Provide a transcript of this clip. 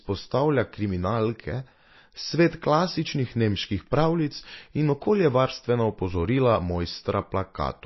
izpostavlja kriminalke, svet klasičnih nemških pravljic in okoljevarstvena opozorila mojstra plakatov.